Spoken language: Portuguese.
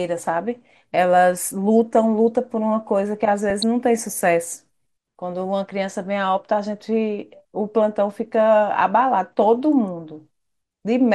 sabe? Elas lutam, lutam por uma coisa que às vezes não tem sucesso. Quando uma criança vem a óbito, a gente, o plantão fica abalado, todo mundo, de